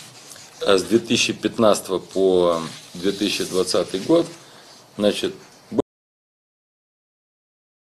а с 2015 по 2020 год значит, были